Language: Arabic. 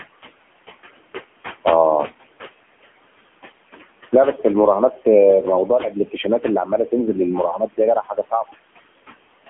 اه لا بس المراهنات آه، موضوع الابلكيشنات اللي عماله تنزل للمراهنات دي يا جدع حاجه صعبه